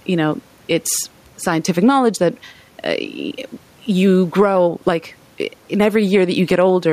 you know, it's scientific knowledge that uh, you grow like in every year that you get older,